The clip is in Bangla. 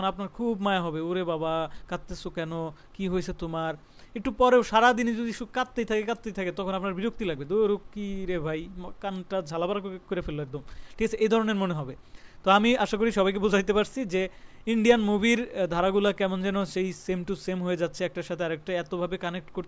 আপনার খুব মায়া হবে ওরে বাবা কাঁদতেছো কেন কি হয়েছে তোমার একটু পরেও সারাদিনে যদি শুধু কাঁদতেই থাকে কাঁদতেই থাকে তখন আপনার বিরক্তি লাগবে তো কি রে ভাই কানটা ঝালাবার করে ফেললো একদম ঠিক আছে এই ধরনের মনে হবে তো আমি আশা করি সবাইকে বোঝাইতে পারছি যে ইন্ডিয়ান মুভির ধারাগুলো কেমন যেন সেই সেম টু সেম হয়ে যাচ্ছে একটার সাথে আরেকটা এতভাবে কানেক্ট